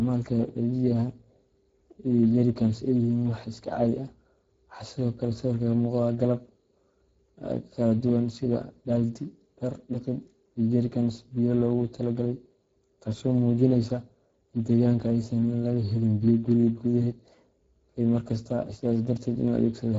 isticmaalka baaldiyada iyo jerry cans ay yihiin wax iska caadi ah. Waxaa sidoo kale sawirka ka muuqda qalab kala duwan sida baaldi, dhar dhaqid iyo jerry cans biyo loogu talagalay, taasoo muujinaysa in deegaanka aysan laga helin biyo guri gudaheed ah oo la heli karo mar kasta, sidaas darteedna la adeegsado